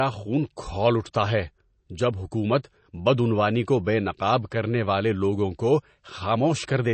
خون کھول اٹھتا ہے جب حکومت بدعنوانی کو بے نقاب کرنے والے لوگوں کو خاموش کر